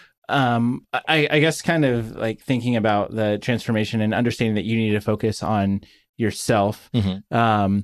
um I, I guess kind of like thinking about the transformation and understanding that you need to focus on yourself. Mm-hmm. Um